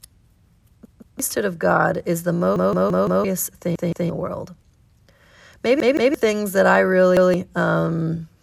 the priesthood of God is the most serious thing in the world. Maybe these are things that I really um,